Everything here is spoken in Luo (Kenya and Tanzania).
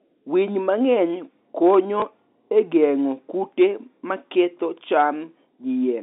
Winy mang'eny konyo e geng'o kute maketho cham gi yien.